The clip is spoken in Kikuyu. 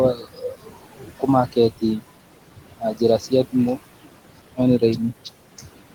kũ market na njĩra cia thimũ online.